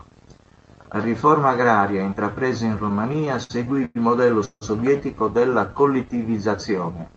La riforma agraria intrapresa in Romania seguì il modello sovietico della collettivizzazione.